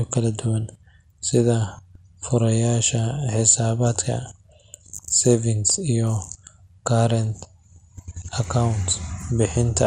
kaladuwaan sidha furayasha hisabadka savings , current account bihinta